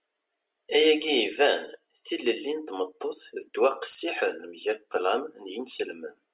ayagi iban. tilelli n tmeṭṭut d ddwa qqessiḥen mgal ṭṭlam n yinselmen